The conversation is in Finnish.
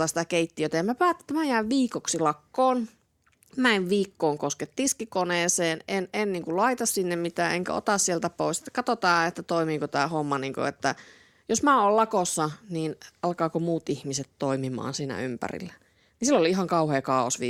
sitä keittiötä. Ja mä päätin, että mä jään viikoksi lakkoon – mä en viikkoon koske tiskikoneeseen, en, en niin kuin laita sinne mitään, enkä ota sieltä pois. Että katsotaan, että toimiiko tämä homma, niin kuin, että jos mä oon lakossa, niin alkaako muut ihmiset toimimaan siinä ympärillä. Niin silloin oli ihan kauhea kaos